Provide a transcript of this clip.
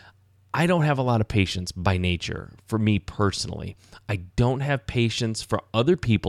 I don't have a lot of patience by nature, for me personally. I don't have patience for other people